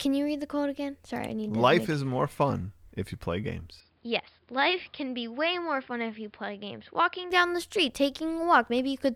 can you read the quote again? Sorry, I need. Life make- is more fun if you play games. Yes, life can be way more fun if you play games. Walking down the street, taking a walk. Maybe you could